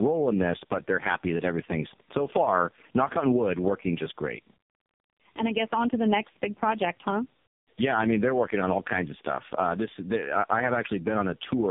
role in this, but they're happy that everything's so far, knock on wood, working just great. And I guess on to the next big project, huh? Yeah, I mean they're working on all kinds of stuff. Uh, this the, I have actually been on a tour